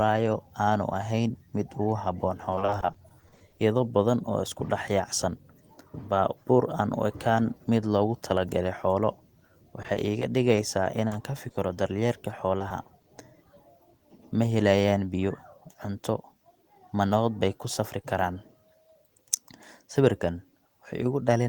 raraayo aanu eheen mid uhaboon xoolaha, idho badan oo isku dex yaacsan baabuur aan uekeen mid loogu tala gale xoolo, waxeey iiga digeysa inaan kafikiro daryeelka xoolaha, mahelaayan biyo, cunto, manabad beey kusafri karaan, sawiirkaan wuxuu igu